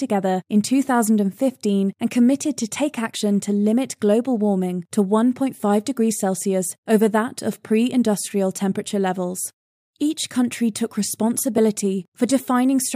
together in 2015 and committed to take action to limit global warming to 1.5 degrees Celsius over that of pre industrial temperature levels. Each country took responsibility for defining